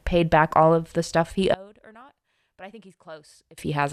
paid back all of the stuff he owed or not. But I think he's close if he hasn't